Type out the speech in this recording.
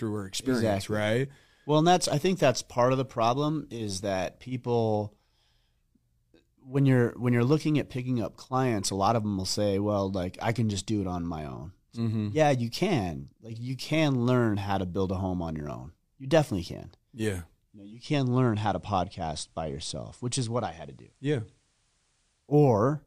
through or experience, exactly. right? Well, and that's I think that's part of the problem is that people when you're when you're looking at picking up clients, a lot of them will say, "Well, like I can just do it on my own." Mm-hmm. Yeah, you can. Like you can learn how to build a home on your own. You definitely can. Yeah. You know, you can learn how to podcast by yourself, which is what I had to do. Yeah. Or